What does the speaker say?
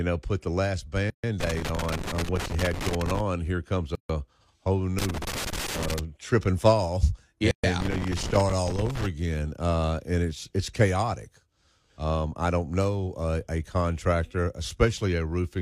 know put the last band aid on on what you had going on, here comes a whole new uh, trip and fall. Yeah, and, you know you start all over again, uh, and it's it's chaotic. Um, I don't know uh, a contractor, especially a roofing